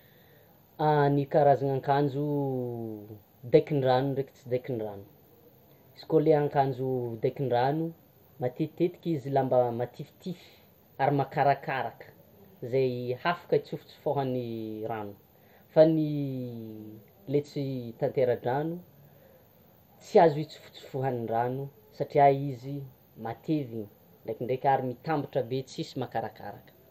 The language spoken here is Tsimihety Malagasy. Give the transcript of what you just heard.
Ny karazana akanjo daikin-drano ndreky tsy daikin-drano; kô le akanjo daikin-drano matetitetika izy lamba matifify, ary makarakara, izay hafaka histôfotsofôhan'ny rano, fa ny le tsy tantera-drano tsy azo itsofotsofohan'ny rano satria izy matevina ndrekindreky ary mitambatra be tsisy makarakara.